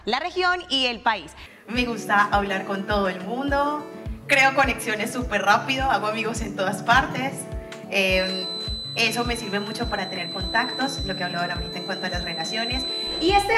la región y el país. Me gusta hablar con todo el mundo, creo conexiones súper rápido, hago amigos en todas partes. Em, eso me sirve mucho para tener contactos, lo que hablaban ahorita en cuanto a las relaciones. Y este